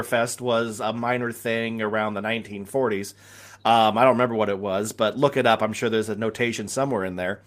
was a minor thing around the 1940s. Um, I don't remember what it was, but look it up. I'm sure there's a notation somewhere in there.